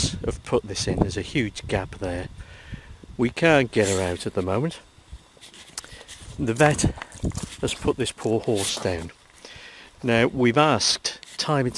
have put this in, there's a huge gap there. We can't get her out at the moment. The vet has put this poor horse down. Now we've asked time and